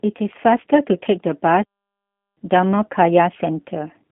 it is faster to take the bus Dhammakaya Centre